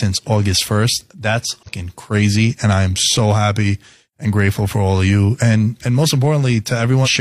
since August 1st. That's fucking crazy. And I am so happy and grateful for all of you. And, and most importantly, to everyone